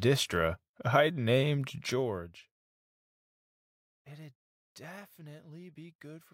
Aspidistra, I'd named George. It'd definitely be good for